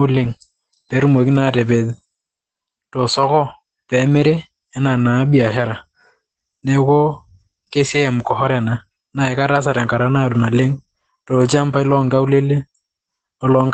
oleng', pee etumoki naa atapej to`soko pee emiri enaa na biashara. Neeku ke siai e mkohoro ena. Naa kataasa tenkata naado naleng', toolchambai loonkaulele o